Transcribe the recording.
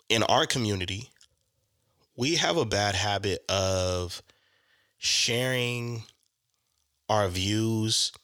in our community, we have a bad habit of sharing our views